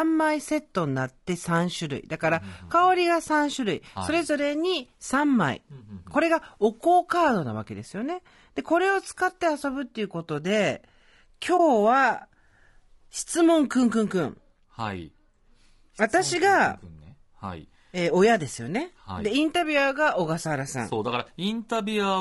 枚セットになって3種類だから香りが3種類、それぞれに3枚、これがお香カードなわけですよね。でこれを使って遊ぶっていうことで今日は質問くんくんくん。はい。私が、はい、えー、親ですよね、はい、でインタビュアーが小笠原さんそうだからインタビュアー